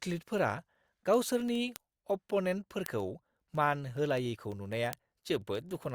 एथलीटफोरा गावसोरनि अप्प'नेन्टफोरखौ मान होलायैखौ नुनाया जोबोद